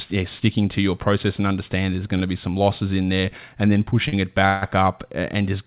yeah, sticking to your process and understand there's going to be some losses in there, and then pushing it back up and just